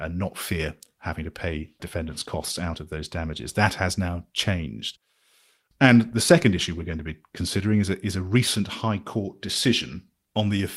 and not fear having to pay defendants' costs out of those damages. That has now changed. And the second issue we're going to be considering is a, is a recent High Court decision on the